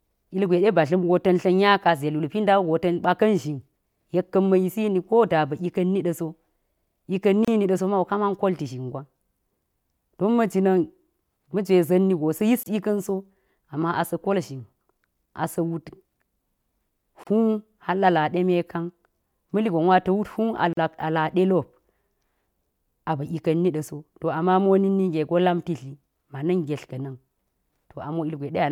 Ilgweɗe ba dla̱m go yek ɗe ze lulpi nda wu go ta̱n tdla̱nya ka ta̱a̱ ɓaka̱n zhin, yek ka̱n ma̱a̱ yisi ni ko da ba̱ ika̱n ni ɗa̱so, ika̱n ni ni ɗa̱ so mago ka man kolti zhin gwa, don maji na̱n, ma̱jwe za̱n ni go sa̱ yis ika̱n so amma a sa̱a̱ kol zhin, a sa̱a̱ wut hwuu hal a la ɗe meka̱n, ma̱li gon wo a ti wut hwuu a la ɗe lop, a ba̱ ika̱n ni ɗa̱ so. to amma mi wo na̱k ninge gom a lamti dli mana̱n ngetl ga̱ na̱a̱n. to amma ami wo ilgwe a